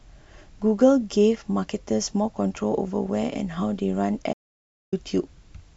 Google gave marketers more control over where and how they run ads YouTube